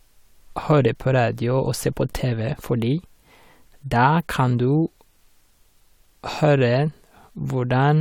høre på radio og se på TV, fordi da kan du høre hvordan...